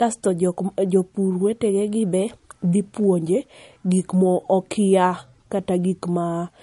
kasto jopur wetege gi be dhi puonje gik ma okia kata gik ma